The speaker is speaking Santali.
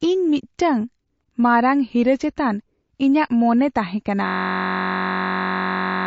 ᱤᱧ ᱢᱤᱫᱴᱟᱝ ᱢᱟᱨᱟᱝ ᱦᱤᱨᱟᱹ ᱪᱮᱛᱟᱱ ᱤᱧᱟᱹᱜ ᱢᱚᱱᱮ ᱛᱟᱸᱦᱮ ᱠᱟᱱᱟ,